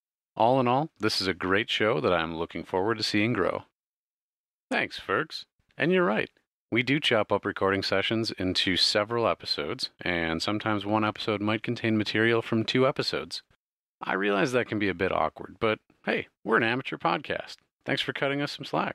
All in all, this is a great show that I am looking forward to seeing grow. Thanks, Fergs. And you're right. We do chop up recording sessions into several episodes, and sometimes one episode might contain material from two episodes. I realize that can be a bit awkward, but hey, we're an amateur podcast. Thanks for cutting us some slack.